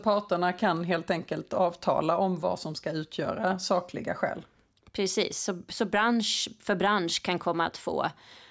parterna kan helt enkelt avtala om vad som ska utgöra sakliga skäl? Precis, så, så bransch för bransch kan komma att få